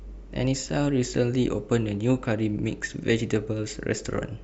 Anissa recently opened A New Curry Mixed Vegetables Restaurant